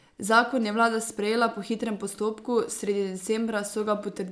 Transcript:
Zakon je vlada sprejela po hitrem postopku, sredi decembra so ga potrdili